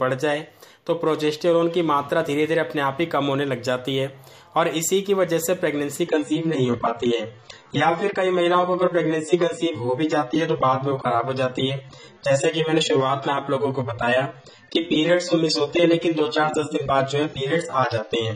बढ़ जाए तो प्रोजेस्टेरोन की मात्रा धीरे धीरे अपने आप ही कम होने लग जाती है और इसी की वजह से प्रेगनेंसी कंसीव नहीं हो पाती है या फिर कई महिलाओं को अगर प्रेगनेंसी कंसीव हो भी जाती है तो बाद में वो ख़राब हो जाती है जैसे कि मैंने शुरुआत में आप लोगों को बताया कि पीरियड्स तो मिस होते हैं लेकिन दो चार दस दिन बाद जो है पीरियड्स आ जाते हैं